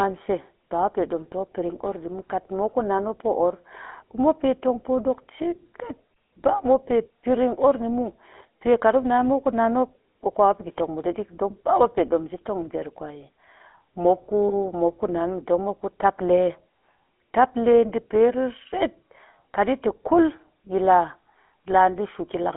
mwanse ba pe ɗom tɨ mop piring ɗii mu kat mop kunan mop orr ɓe mop pe tong poo ɗok ciket ba moppe piring orr ni muw pe kat mop na mop kunan mop ɓe kwamop pe ki tong mut a ɗiik, ba mop pe ɗom nji tong pe kwe mop kunan mu don mop ku taple. Taple ɗii pe riret katyi tɨ kul yilaa laa ni ki lakam